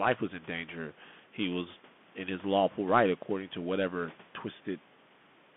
life was in danger, he was in his lawful right according to whatever twisted